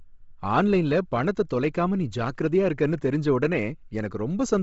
ஆன்லைன்ல பணத்த தொலைகாம நீ ஜாக்கிரதையா இருக்கனு தெரிஞ்ச உடனே எனக்கு ரொம்ப